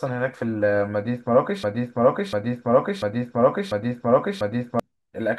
أصلا هناك في ال- مدينة مراكش الأكل